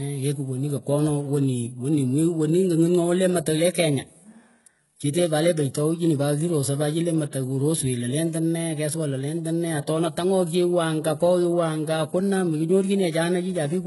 eki kuhwenih kapkonah wenih wenih wah wenih kangit nyon wenih le matawh leh kenya cheteh pat le paytough chinih kirosah pat chinih leh mataw kuroswech lah lendenee kesiwah lah lendenee atonah tengoyyeh wangan kogh yeuh angah akuna karam kinyorchinechah anah chichah pich